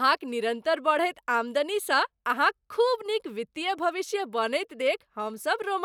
अहाँक निरन्तर बढ़ैत आमदनीसँ अहाँक खूब नीक वित्तीय भविष्य बनैत देखि हमसभ